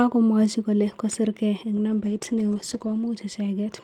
kakomwachi kole kosirnge eng nabait neo sikomuch ichenget